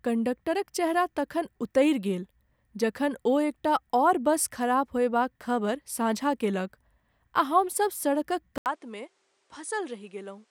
कंडक्टरक चेहरा तखन उतरि गेल जखन ओ एकटा आओर बस खराब होएबाक खबर साझा केलक आ हमसभ सड़कक कातमे फँसल रहि गेलहुँ।